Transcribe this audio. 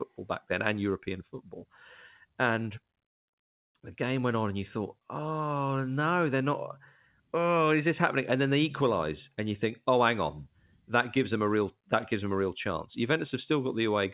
football back then and European football and the game went on and you thought oh no they're not oh, is this happening? And then they equalise, and you think, oh, hang on, that gives them a real that gives them a real chance. Juventus have still got the away